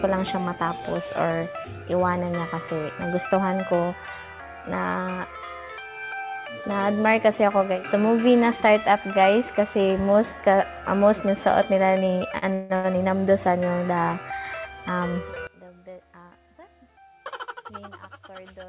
ko lang siyang matapos or iwanan niya kasi nagustuhan ko na na-admire kasi ako guys. Sa movie na startup guys kasi most ka, uh, most na suot nila ni ano ni Namdosan yung the um the uh, ah, sa? main actor doon.